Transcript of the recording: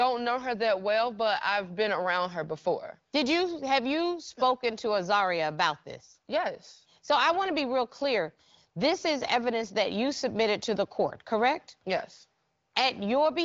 don't know her that well, but I've been around her before. Did you have you spoken to Azaria about this? Yes. So I want to be real clear. This is evidence that you submitted to the court, correct? Yes. At your